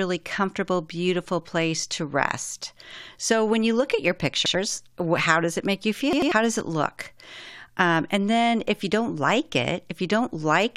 comfortable, beautiful place to rest. So, when you look at your pictures, how does it make you feel? How does it look? Um, and then if you don't like it, if you don't like